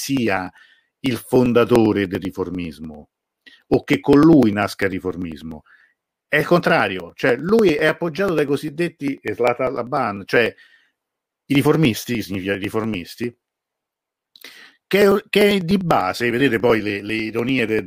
sia il fondatore del riformismo o che con lui nasca il riformismo. È il contrario, cioè lui è appoggiato dai cosiddetti Slataban, cioè i riformisti, significa i riformisti, che, che, di base, vedete poi le, le ironie de,